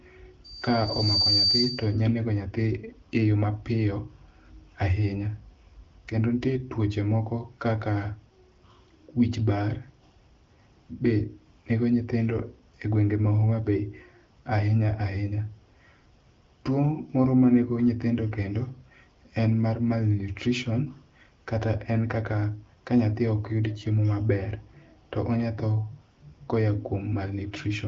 ka omako nyathi to nya nego nyathi e yo mapiyo ahinya. Kendo nitie tuoche moko kaka wich bar be nego nyithindo e gwenge ma Homa Baya ahinya ahinya. Tuo moro ma nego nyithindo kendo en mar malnutrition kata en kaka ka nyathi ok yud chiemo maber to onya tho ko ya kuom malnutrition.